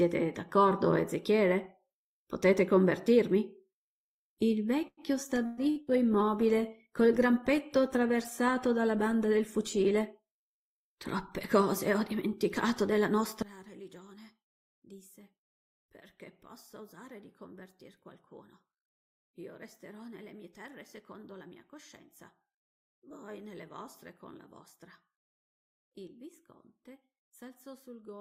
Siete d'accordo, Ezechiele? Potete convertirmi? Il vecchio stava ritto immobile, col gran petto attraversato dalla banda del fucile. Troppe cose ho dimenticato della nostra religione, disse, perché possa osare di convertir qualcuno. Io resterò nelle mie terre secondo la mia coscienza, voi nelle vostre con la vostra. Il visconte s'alzò sul gomito.